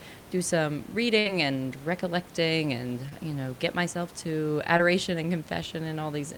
do some reading and recollecting, and you know, get myself to adoration and confession and all these